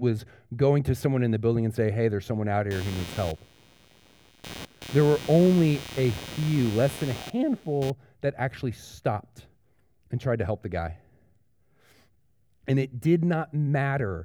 was going to someone in the building and say, hey, there's someone out here who needs help. There were only a few, less than a handful, that actually stopped and tried to help the guy. And it did not matter